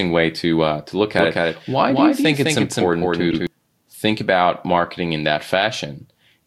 way to uh, to look at it why do you think it's important to think about marketing in that fashion